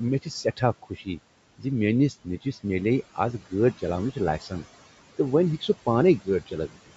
مےٚ چھےٚ سیٹھاہ خوشی ز میٛٲنس نیٚچوس میلییہِ از گٲڑۍ چلاونٕچ لایسنٛس تہٕ وۄنۍ ہیٚکہ سہ پانے گٲڑۍ چلٲوتھ۔